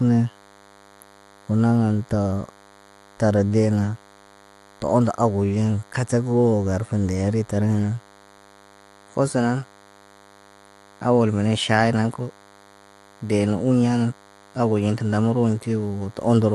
ne. Unaŋga təə tar dena. Tə onda agul ɟen katak woo gar foonde ritarəŋg. Kosa, awal bene ʃayi naŋg ko. De nə un ɲaa abul yen ti namuro tiw tə ondoro